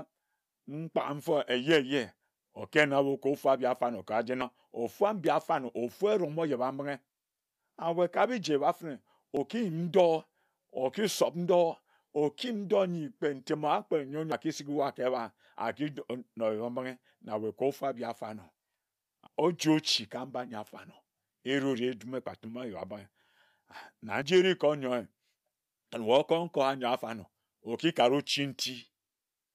mkpage mfor eje eje okiyin abor ka ofuabi afanor kajena ofua abi afanor afua ojeba mbinghe na wae ba biji eba fene okiyim ndor okisop ndor okiyim ndor nyi kpe ntem owa kpe nyor nyor akisik uwa ka ebae aki dor mmh na ojebambinghi na wae ka ofubi afonaor oji ochi ka mba nyi afanor erejoer ekpatime ojebambinghi na njene ka onyoer kon wae okor nkae anyor afanor okikare ochi nti